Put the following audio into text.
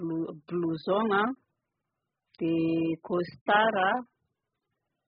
blou- blousongna, dia costard a,